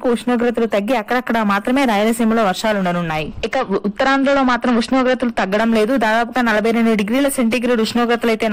ఉష్ణోగ్రతలు తగ్గి అక్కడక్కడ మాత్రమే రాయలసీమలో వర్షాలు ఉండనున్నాయి ఇక ఉత్తరాంధ్రలో మాత్రం ఉష్ణోగ్రతలు తగ్గడం లేదు దాదాపుగా నలభై రెండు డిగ్రీల సెంటీగ్రేడ్ ఉష్ణోగ్రతలు అయితే